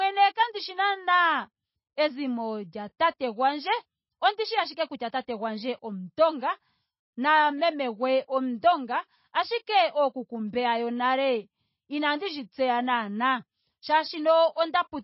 mwene kandishi naana ezimo lya tate gwandje. ondishi ashike kutya tate gwandje omundonga. na memegwe omundonga. ashike ookuku mbeya yonale inandi shi tseya naana. Molwaashoka onda